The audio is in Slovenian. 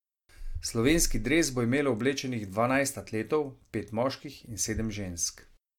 Slovenski dres bo imelo oblečenih dvanajst atletov, pet moških in sedem žensk.